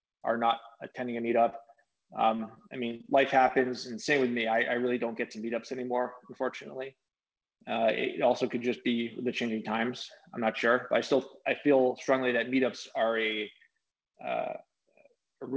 are not attending a meetup. Um, I mean, life happens, and same with me. I, I really don't get to meetups anymore, unfortunately. Uh, it also could just be the changing times. I'm not sure, but I still I feel strongly that meetups are a uh, a